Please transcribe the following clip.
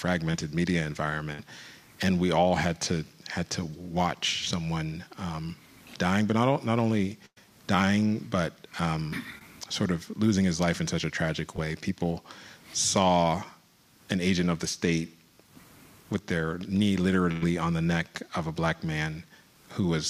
fragmented media environment. And we all had to, had to watch someone um, dying, but not, not only dying, but um, sort of losing his life in such a tragic way, people saw an agent of the state with their knee literally on the neck of a black man who was